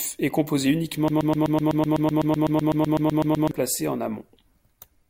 est composé uniquement placé en amont.